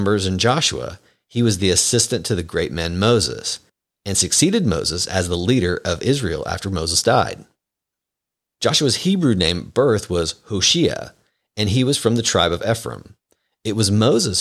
Numbers, and Joshua, he was the assistant to the great man Moses and succeeded Moses as the leader of Israel after Moses died. Joshua's Hebrew name birth was Hoshea, and he was from the tribe of Ephraim. It was Moses